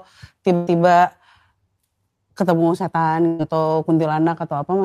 tiba-tiba ketemu setan gitu atau kuntilanak atau apa